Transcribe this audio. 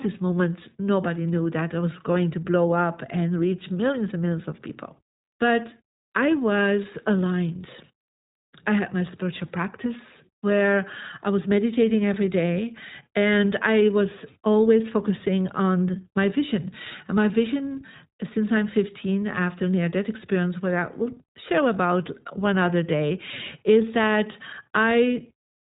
this moment, nobody knew that it was going to blow up and reach millions and millions of people. But I was aligned. I had my spiritual practice where I was meditating every day and I was always focusing on my vision. And my vision, since I'm 15, after near death experience, what I will share about one other day, is that I